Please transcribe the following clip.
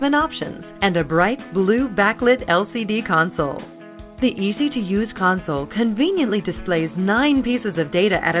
options, and a bright blue backlit LCD console. The easy-to-use console conveniently displays nine pieces of data at a